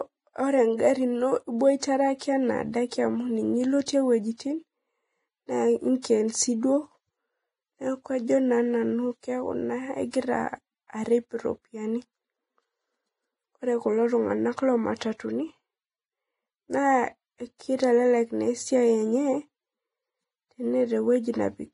ore engari ino iboirare metii oltungani ojing engari ino neaku kajo sinanu ingira arip iropiyiani ore kulo tunganak lomatatuni na kitelelek na esiai enye teneata ewoi napik